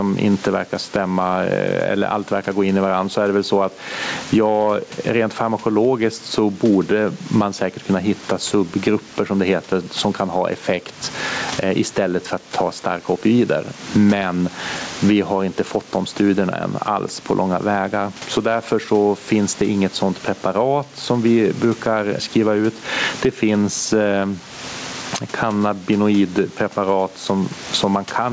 som inte verkar stämma eh, eller allt verkar gå in i varandra så är det väl så att ja, rent farmakologiskt så borde man säkert kunna hitta subgrupper som det heter som kan ha effekt eh, istället för att ta starka opioider. Men vi har inte fått de studierna än alls på långa vägar. Så därför så finns det inget sådant preparat som vi brukar skriva ut. Det finns eh, cannabinoidpreparat som, som man kan